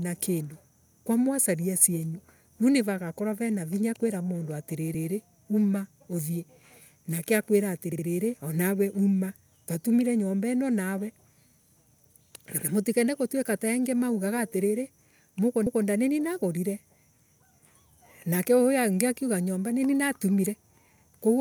wina kindu kwa mwaciaria cienu vau nivagakonwo vena vinya kwira mundu atiririi uma uthie nake akuire atirirri anawe uma twatumire nyumba iino nawe na mutikende gutheka ta engii maugaga atiririi mugunda ninie nagurire nake uyu wingi akiuga nyumba ninie natumire kogue